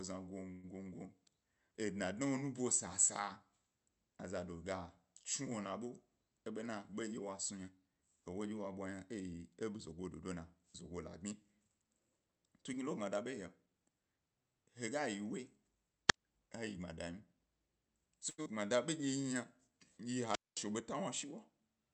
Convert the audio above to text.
zna gam-gom-gom edna dna wo nubo sa sa-a zado ga tsu wo nabo bena bowa snu yna, ewo ndye wo bwa eyi e zogo dodo lo na, zogo labniyi. Tungni lo gbmada bo eyom, he ga yi ewo, he gbmaddam tso gbmada be ndye yi yna yi ge beta wna she bwa